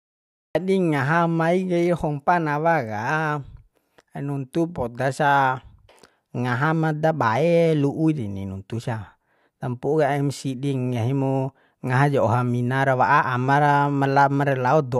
ndadi mai kair hompa nawa ka nuntu poda sa ngahama dabae lu'u deni nuntusa tampu'u kai aim sidi nggahi mu ngaha ja oha mina ra wa'a ama ra ma la marlao